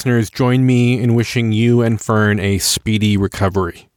listeners join me in wishing you and Fern a speedy recovery.